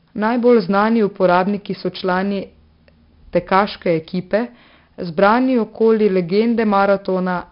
Najbolj znani uporabniki so člani tekaške ekipe, zbrani okoli legende maratona